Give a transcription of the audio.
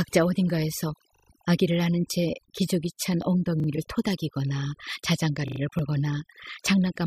각자 어딘가에서 아기를 안은 채 기저귀 찬 엉덩이를 토닥이거나 자장가를 부르거나 장난감을